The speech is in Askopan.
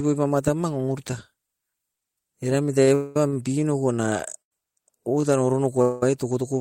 sipuip amatam mang urita, eram muita ibam pinoko na outan oronoko ai toko toko